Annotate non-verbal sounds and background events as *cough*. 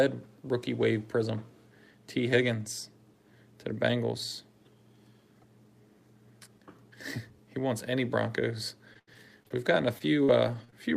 red rookie wave prism. T. Higgins to the Bengals. *laughs* he wants any Broncos. We've gotten a few uh, a few